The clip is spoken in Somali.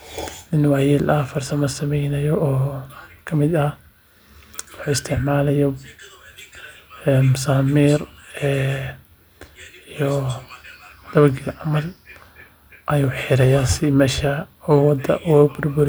nin wayel farsamo samenayo wuxu isticmalaya masamir wuxiraya sii mesha wado uburburiyo